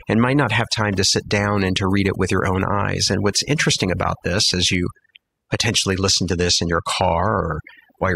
and might not have time to sit down and to read it with your own eyes. And what's interesting about this is you potentially listen to this in your car or while